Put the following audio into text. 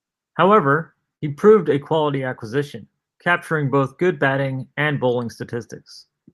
However, he proved a quality acquisition, capturing both good batting and bowling statistics.